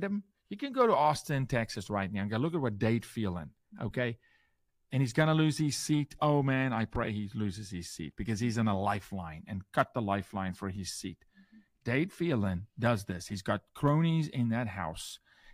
them. You can go to Austin, Texas right now and go, look at what Dade feeling. Okay. And he's going to lose his seat. Oh, man, I pray he loses his seat because he's in a lifeline and cut the lifeline for his seat. Dade Phelan does this. He's got cronies in that house